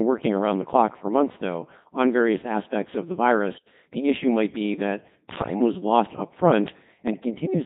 working around the clock for months, though, on various aspects of the virus, the issue might be that time was lost up front and continues